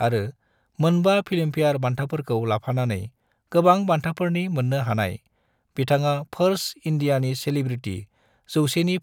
आरो मोनबा फिल्मफेयार बान्थाफोरखौ लाफानानै गोबां बान्थाफोरनि मोन्नो हानाय, बिथाङा फर्ब्स इंडियानि सेलिब्रिटी 100 नि